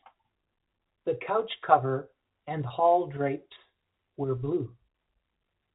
The couch cover and hall drapes were blue.